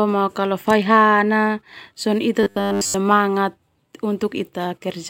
Kalo fai ha na ita tanu semangat untuk ita kerja.